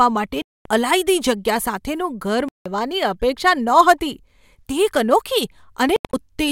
માટેની અલાયદી જગ્યા સાથેનું ઘર મળવાની અપેક્ષા નહોતી તે એક અનોખી અને ઉત્તેજક